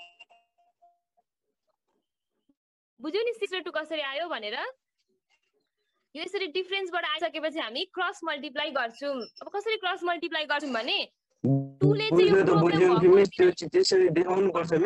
बुझ्यौ नि सिक्स र टू कसरी आयो भनेर यो यसरी डिफरेन्सबाट आइसकेपछि हामी क्रस मल्टिप्लाई गर्छौँ अब कसरी क्रस मल्टिप्लाई गर्छौँ भने टुले चाहिँ देखाउनु